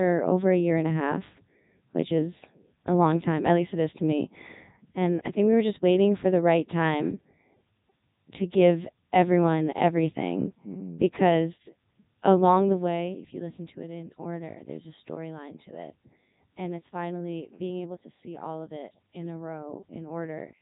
for over a year and a half, which is a long time. At least it is to me. And I think we were just waiting for the right time to give everyone everything mm-hmm. because along the way, if you listen to it in order, there's a storyline to it. And it's finally being able to see all of it in a row in order,